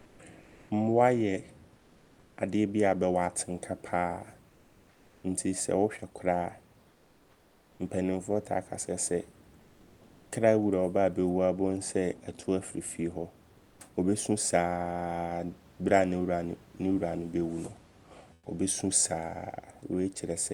Mmoa yɛ adeɛ bi a bɛwɔ atenka paa. Nti sɛ wohwɛ koraa, mpanimfoɔ taa ka sɛ, sɛ Kra wura ɔbɛabɛwu a wobɛhu sɛ, atu afiri fie hɔ. Ɔbɛsu saa berɛ ne wura no bɛwu no. Wei kyerɛ